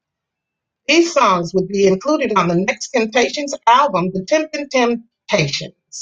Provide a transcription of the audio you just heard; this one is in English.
These songs would be included on the next Temptations album, "The Temptin' Temptations".